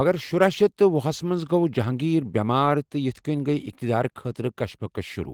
مگر شُراشیتھ تہٕ وُہ ہَس منٛز گوٚو جَہانٛگیٖر بٮ۪مار، تہٕ یِتھ کٔنہِ گیہ اِقتِدارٕ خٲطرٕ كشمكش شُروٗع۔